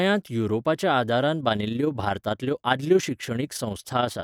गोंयांत युरोपाच्या आदारान बांदिल्ल्यो भारतांतल्यो आदल्यो शिक्षणीक संस्था आसात.